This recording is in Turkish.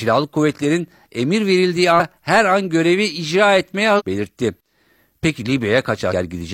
silahlı kuvvetlerin emir verildiği anda her an görevi icra etmeye hazır belirtti. Peki Libya'ya kaç asker gidecek?